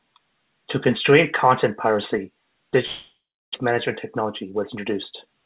To constrain content piracy, digital management technology was introduced.